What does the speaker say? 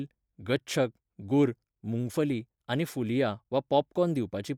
गच्छक, गुर, मूंगफली आनी फुलिया वा पोपकॉर्न दिवपाची